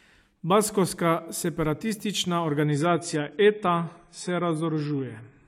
Baskovska separatistična organizacija Eta se razorožuje.